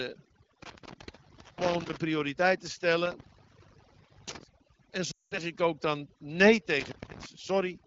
prioriteiten stellen. En soms zeg ik ook dan nee tegen mensen. Sorry,